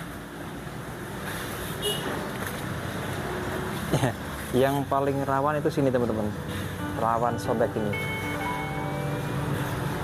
ya, yang paling rawan itu sini teman-teman rawan sobek ini